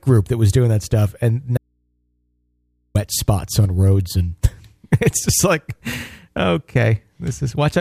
group that was doing that stuff, and now wet spots on roads, and it's just like, okay, this is watch